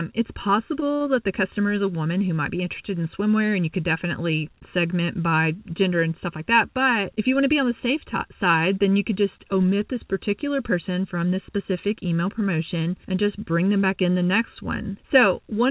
it's possible that the customer is a woman who might be interested in swimwear, and you could definitely segment by gender and stuff like that. But if you want to be on the safe t- side, then you could just omit this particular person from this specific specific email promotion and just bring them back in the next one. So, one